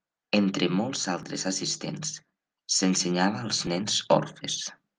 Entre molts altres assistents, s'ensenyava als nens orfes.